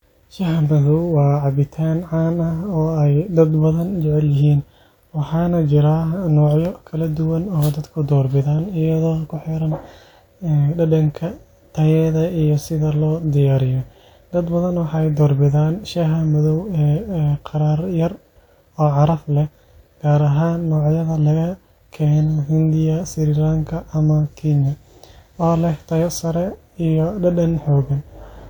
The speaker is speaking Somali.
Shaaha madow waa cabitaan caan ah oo ay dad badan jecel yihiin, waxaana jira noocyo kala duwan oo dadku doorbidaan iyadoo ku xiran dhadhanka, tayada iyo sida loo diyaariyo. Dad badan waxay doorbidaan shaaha madow ee qadhaadh yar oo caraf leh, gaar ahaan noocyada laga keeno Hindiya, Sri Lanka ama Kenya oo leh tayo sare iyo dhadhan xooggan.